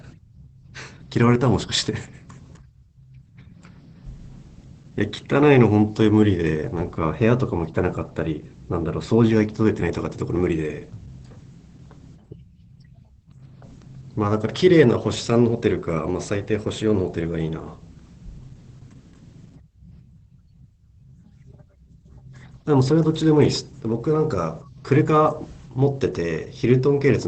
嫌われたもしかして いや汚いの本当に無理でなんか部屋とかも汚かったりなんだろう掃除が行き届いてないとかってところ無理でまあだから綺麗な星3のホテルか、まあ、最低星4のホテルがいいなでもそれはどっちでもいいです僕なんかクレカ持っててヒルトン系列